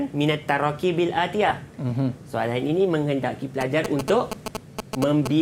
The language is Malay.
minat tarakib al-atiyah. Mm-hmm. Soalan ini menghendaki pelajar untuk membina